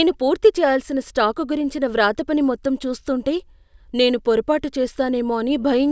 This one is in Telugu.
నేను పూర్తి చేయాల్సిన స్టాకు గురించిన వ్రాతపని మొత్తం చూస్తుంటే, నేను పొరపాటు చేస్తానేమో అని భయంగా